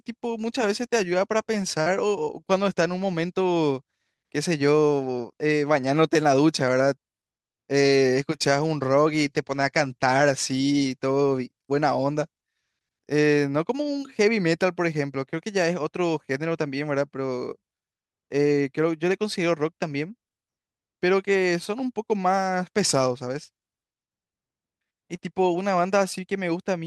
tipo muchas veces te ayuda para pensar o, o cuando está en un momento, qué sé yo, eh, bañándote en la ducha, ¿verdad? Eh, escuchas un rock y te pones a cantar así, y todo bi- buena onda. Eh, no como un heavy metal, por ejemplo, creo que ya es otro género también, ¿verdad? Pero eh, creo, yo le considero rock también, pero que son un poco más pesados, ¿sabes? Y tipo, una banda así que me gusta a mí,